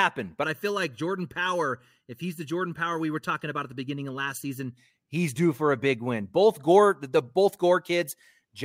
happened, but I feel like Jordan Power, if he's the Jordan Power we were talking about at the beginning of last season, he's due for a big win. Both Gore, the, the both Gore kids,